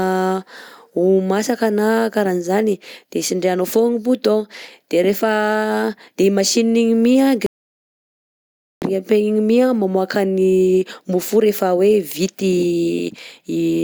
ho masaka na karanjany, de tsindrianao fogna bouton, de rehefa de i machine igny mi a grille-pain igny mi mamoakan'ny mofo io rehefa hoe vita i